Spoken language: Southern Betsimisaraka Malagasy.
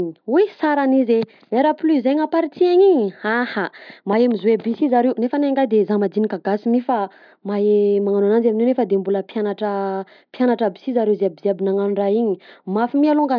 Oy! Sara ne izy e R plus un na partie un iny aha mahay mi-jouer bi sy zareo nefany angahy de za mandinika gasy mi fa mahay magnano ananjy amin'io nefa de mbola mpianatra mpianatra aby si zareo jiabijiaby magnano raha iny mafy mi alongany